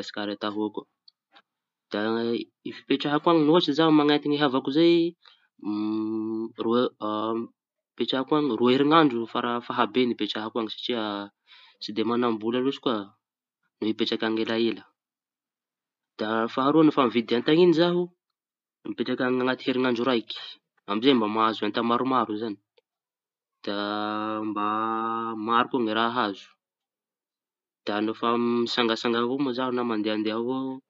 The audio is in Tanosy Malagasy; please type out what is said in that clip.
madagasikara ataôko. Da fipetrahako añy no ohatry zao mañenty ny havako zay. Fipetrahako añy fara fahabeany da ro- roa heriñandro satria tsy dia mañambola lôatsy koa iaho no mipetsaky añy elaela. Da faharoa no fa mividy enta iñy zaho eda mipetraky añy añaty heriñandro raiky mba mahazo enta maromaro zañy da mba maro koa ny raha azo; da no fa mitsangatsanga avao moa zaho na mandeandea avao